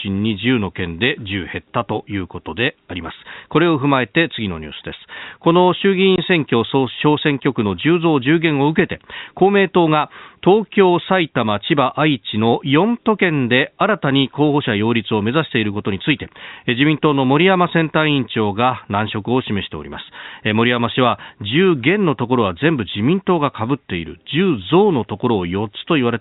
心に10の県で10減ったということでありますこれを踏まえて次のニュースですこの衆議院選挙総選挙区の10増10減を受けて公明党が東京埼玉千葉愛知の4都県で新たに候補者擁立を目指していることについて自民党の森山選対委員長が難色を示しております森山氏は10減のところは全部自民党がかぶっている10増のところを4つと言われ